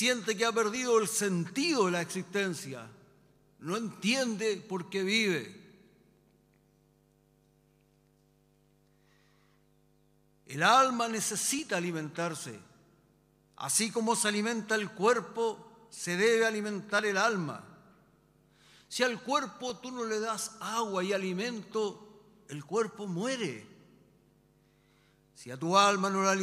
siente que ha perdido el sentido de la existencia. No entiende por qué vive. El alma necesita alimentarse. Así como se alimenta el cuerpo, se debe alimentar el alma. Si al cuerpo tú no le das agua y alimento, el cuerpo muere. Si a tu alma no la